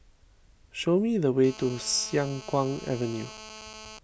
show me the way to Siang Kuang Avenue